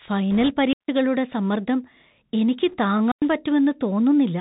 Final പരീക്ഷകളുടെ സമ്മർദ്ദം എനിക്ക് താങ്ങാൻ പറ്റുമെന്ന് തോന്നുന്നില്ല.